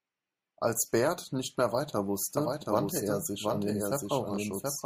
Als Bert nicht mehr weiter wusste, wandte er sich an den Verbraucherschutz.